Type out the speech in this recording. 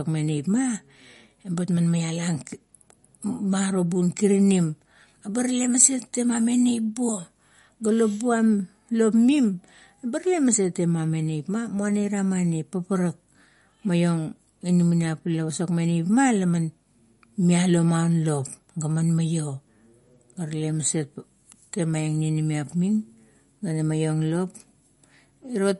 pasokmeng neipma, bet man maialang maro bun kirinim, gaba rale maset betmeng neip buo. Lop buam, lop mim ba rale maset betmeng neipma, muana ira mani? Paparak maiong inamaniap mila pasokmeng neipma. Laman mialo maun lop, gaman maio, ga tale maset ninimiap ming, ga maiong lop. Iri ro